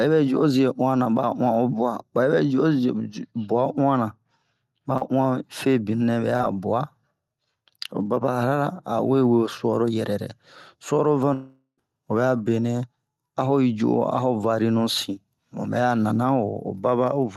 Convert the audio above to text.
yibɛ ju o ziye uwan na ba uwan o bwa ba yibɛ ju o ziye bwa uwan na ba uwan febinu nɛ bɛ a bwa o baba arara a'o we we su'aro yɛrɛrɛ su'aro vanu ho bɛ'a benɛ a ho i ju o a ho varinu sin mu bɛ'a nana wo o baba o